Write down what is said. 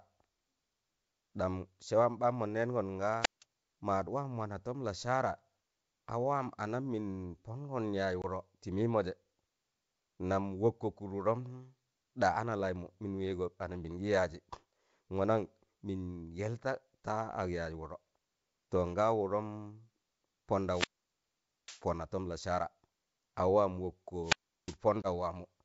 ɗam sẹ waam ɓaan mọn nẹẹngọn ngaa maadwaan wana tọm lasara a waan anam mịn pọngọ yaaz wụdọ tị mịịmọjẹ nam wọkkọ kụd wụdọm da ana laịmụ mịn wẹẹgọ ana laịmụ anambịịn gị yaajị nwanna mịn yẹl ta ta ag yaaz wa to nga wụdọn pọndaụ pọna tọm lasara a waam wọkkọ pọndọ waamụ.